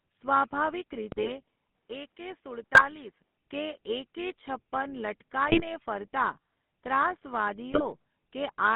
સ્વાભાવિક રીતે એકે સુડતાલીસ કે એકે છપ્પન લટકાઈને ફરતા, ત્રાસવાદીઓ કે